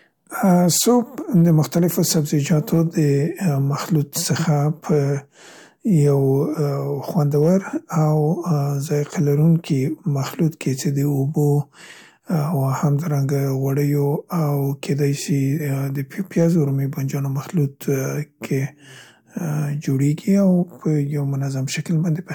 ا، سوپ د مختلفو سبزیجاتو د مخلوط څخه په یو خوندور او ذایقه لرونکي مخلوط کې څې د اوبو او همدارنګه غوړیو او کیدای سي د پي، پیازو، رومي بانجانو مخلوط کې، ا، جوړیګي او په یو منظم شکل باندې